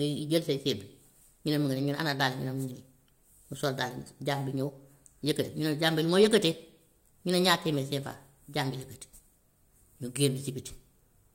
biy jël see séet ñu ne mu ngi nii, ñu ne ana dàll yi ñu ne mu ngi nii mu sol dàll yi, jaam bi ñëw yëkkati, ñu ne jaam bi lu moo yëkkatee ñu ne ñaar téeméer si départ jaam bi yëkkati, ñu génn ci bitti, bu